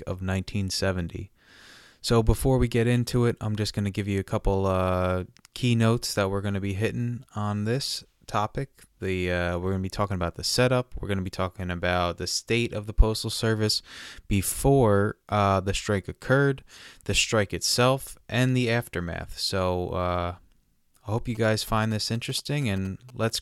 of 1970. So, before we get into it, I'm just going to give you a couple uh, keynotes that we're going to be hitting on this topic. The uh, we're going to be talking about the setup. We're going to be talking about the state of the postal service before uh, the strike occurred, the strike itself, and the aftermath. So uh, I hope you guys find this interesting, and let's